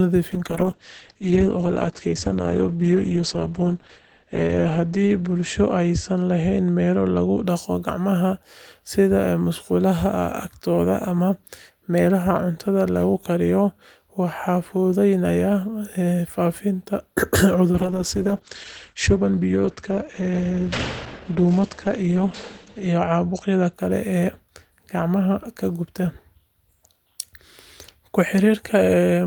karo iyadoo la adeegsanayo biyo iyo saabuun. Haddii bulsho aysan lahayn meelo lagu dhaqo gacmaha sida musqulaha agtooda ama meelaha cuntada lagu kariyo, waxaa fududaanaya faafitaanka cudurrada sida shuban-biyoodka, duumada, iyo caabuqyada kale ee gacmaha ku gudba. Ku xirnaanta